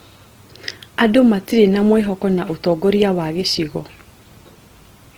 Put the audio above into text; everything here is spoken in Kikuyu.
Andũ matirĩ na mwĩhoko na ũtongoria wa gĩcigo